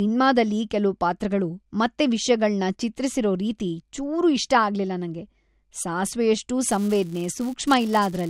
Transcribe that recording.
ಸಿನ್ಮಾದಲ್ಲಿ ಕೆಲ್ವು ಪಾತ್ರಗಳು ಮತ್ತೆ ವಿಷ್ಯಗಳ್ನ ಚಿತ್ರಿಸಿರೋ ರೀತಿ ಚೂರೂ ಇಷ್ಟ ಆಗ್ಲಿಲ್ಲ ನಂಗೆ. ಸಾಸ್ವೆಯಷ್ಟೂ ಸಂವೇದ್ನೆ, ಸೂಕ್ಷ್ಮ ಇಲ್ಲ ಅದ್ರಲ್ಲಿ.